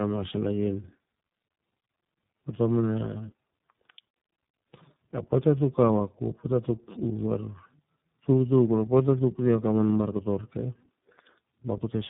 ra masla yen ktomna pota tu kawaku pota tu tubtu wuku pota tu kti yakua mar kto rke bakute